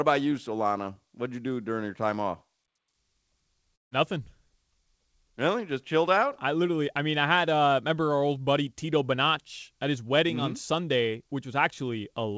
about you, Solana? What'd you do during your time off? Nothing. Really? Just chilled out? I literally, I mean, I had, uh, remember our old buddy Tito Banach at his wedding mm-hmm. on Sunday, which was actually a